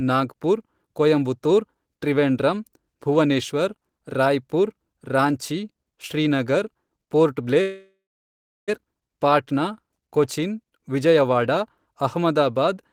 Nagpur, Coimbatore, Trivandrum, Bhubaneswar, Raipur, Ranchi, Srinagar, Port Blair, Patna, Cochin, Vijayawada, Ahmedabad,